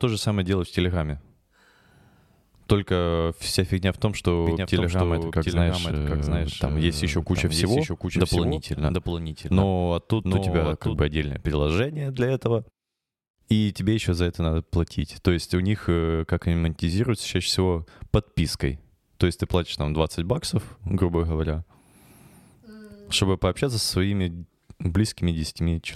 то же самое делать в Телеграме. Только вся фигня в том, что Telegram это, как знаешь, э, там есть еще куча всего дополнительно, но а тут у тебя как бы отдельное приложение для этого, и тебе еще за это надо платить. То есть у них, э, как они монетизируются, чаще всего подпиской. То есть ты платишь там 20 баксов, грубо говоря, чтобы пообщаться со своими близкими 10